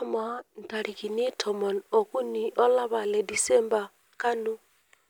kamaa ntarikini tomon okuni olapa le disemba kanu